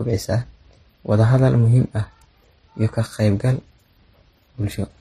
kobcisaa wada-hadal muhiim ah iyo ka-qaybgal bulsho.